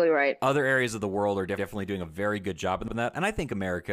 right. Other areas of the world are definitely doing a very good job in that, and I think America